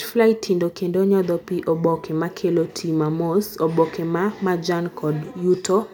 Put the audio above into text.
whitefly tindo kendo nyodho pii oboke makelo tii ma mos, oboke ma majan kod yuto